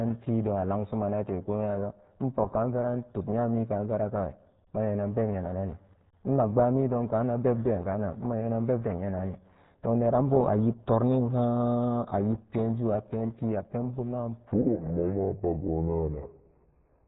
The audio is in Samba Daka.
ti doon a lang su ma nate te ko pendon npong kaan vera n tuk nyami kaan vera kawai ma nyenan beb nyenanoni nnag bamidon kaan nabeb kaanan nma nyenan bebden nyenani neran bo a yib toglin haan a yiob peen jum a peen ti a pen bu nagan purum moma pat go nana